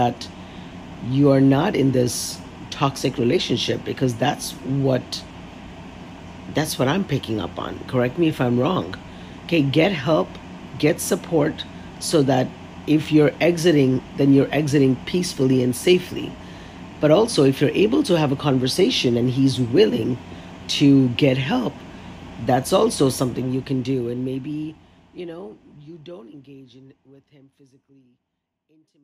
that you are not in this toxic relationship because that's what that's what I'm picking up on. Correct me if I'm wrong. Okay, get help, get support so that if you're exiting, then you're exiting peacefully and safely. But also, if you're able to have a conversation and he's willing to get help, that's also something you can do. And maybe, you know, you don't engage in with him physically,